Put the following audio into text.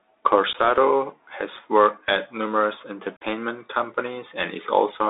Corsaro has worked at numerous entertainment companies and is also